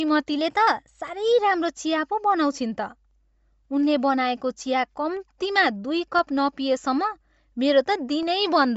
श्रीमतीले त साह्रै राम्रो चिया पो बनाउँछिन् त। उनले बनाएको चिया कम्तीमा दुई कप नपिएसम्म मेरो त दिनै बन्दैन।